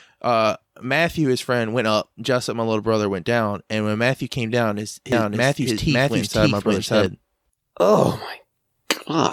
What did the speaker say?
uh, Matthew, his friend, went up. Jessup, my little brother, went down, and when Matthew came down, his his Matthew's teeth went inside my brother's head. Oh my God.